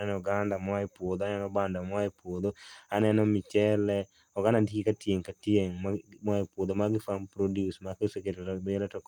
aneno oganda moa e puodho, aneno bando moa e puodho aneno michele. Oganda nitie tieng' ka tieng' moa e puodho. Magi farm produce ma oseketo to